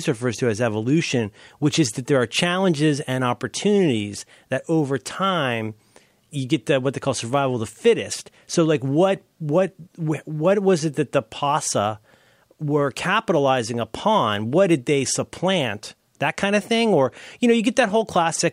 refers to as evolution, which is that there are challenges and opportunities that over time you get the what they call survival of the fittest. So like what what what was it that the pasa were capitalizing upon? What did they supplant? that kind of thing or you know you get that whole classic